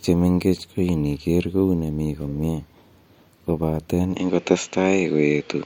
che mengech ko iniker kou ne mi komie kopaten ingoteseta kowetu